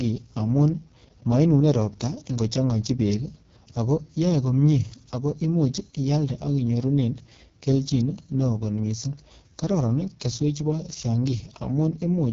amun moinune ropta ngochong'oechi beek ago yoe komye, ago imuch ialde ak inyorunen kelchin neo kot mising. Kororon keswechu bo siangi amun imuch